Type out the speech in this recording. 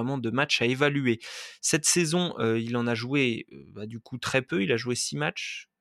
vraiment de matchs à évaluer. Cette saison, euh, il en a joué bah, du coup très peu, il a joué 6 matchs,